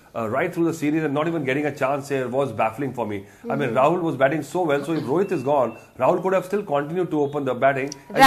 uh, right through the series and not even getting a chance here was baffling for me. Mm-hmm. I mean, mm. Rahul was batting so well, so if Rohit is gone, Rahul could have still continued to open the batting. And right.